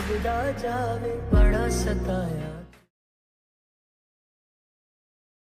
डूबदा जावे बड़ा सताया तू जो तू मेरा